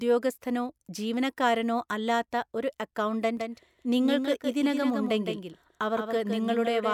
ഉദ്യോഗസ്ഥനോ ജീവനക്കാരനോ അല്ലാത്ത ഒരു അക്കൗണ്ടന്റ് നിങ്ങൾക്ക് ഇതിനകം ഉണ്ടെങ്കിൽ അവർക്ക് നിങ്ങളുടെ